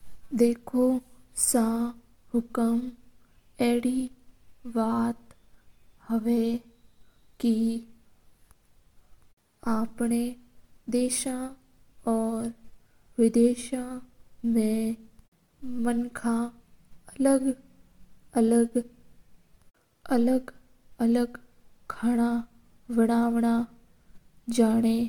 देखो सा हुकूम अपना देश और विदेश में अलग-अलग खाना बनावणो पसंद